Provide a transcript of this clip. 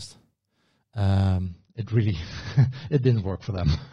Um, it really it didn't work for them.